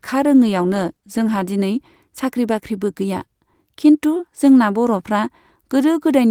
लेखा रोङैआवनो जोंहा दिनै साख्रि बाख्रिबो गैया, खिन्थु जोंना बर'फ्रा गोदो